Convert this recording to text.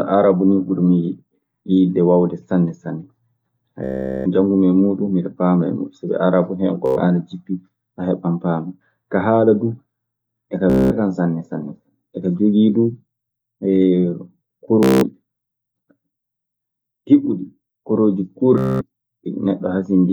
aarab nii ɓuri mi yiɗde, yiɗde waawude sanne sanne. njanngumi e muuɗun, miɗe faama e mun. Sabi aarab ko henn Kur'aana jippii a heɓan paamaa. Kaa haala duu eka kan sanne, sanne, eka jogii du korooji hiɓɓuɗi, korooji kuurɗi, ɗi neɗɗo hasindinii